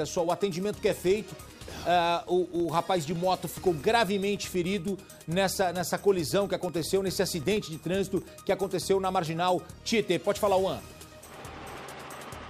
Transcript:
só, o atendimento que é feito. Uh, o, o, rapaz de moto ficou gravemente ferido nessa, nessa colisão que aconteceu, nesse acidente de trânsito que aconteceu na marginal Tietê. Pode falar, Juan.